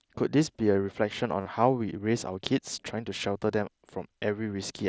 could this be a reflection on how we raise our kids trying to shelter them from every risky